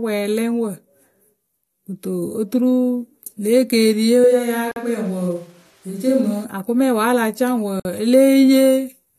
wɛɛlɩŋ wǝ. Kɨto oturu lě ekeeriye ya ya kpɛŋ wǝǝ, jeece mɨŋ akʊme wǝ́ a la caa ŋwǝ wǝǝ, e lée yee